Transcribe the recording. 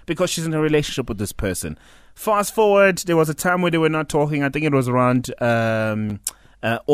because she's in a relationship with this person. Fast forward, there was a time where they were not talking. I think it was around. Um, uh,